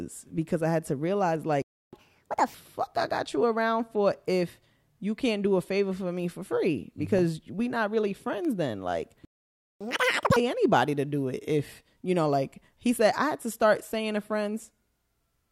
because I had to realize like, what the fuck I got you around for if you can't do a favor for me for free mm-hmm. because mm-hmm. we not really friends then like mm-hmm. i could i could pay anybody to do it if you know like he said i had to start saying to friends